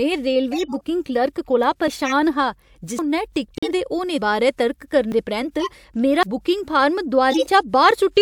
में railway booking clerk कोला परेशान हा उ'न्नै टिकटें दे होने बारै तर्क करने दे परैंत्त मेरा बुकिंग फार्म दोआरी चा बाह्‌र सु'ट्टी